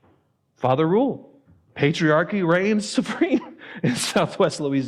father rule. Patriarchy reigns supreme in southwest